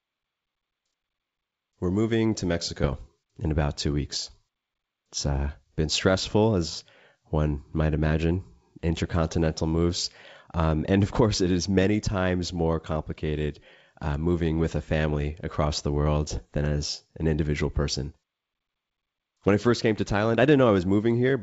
We're moving to Mexico in about two weeks. It's uh, been stressful, as one might imagine, intercontinental moves. Um, and of course, it is many times more complicated uh, moving with a family across the world than as an individual person. When I first came to Thailand, I didn't know I was moving here, but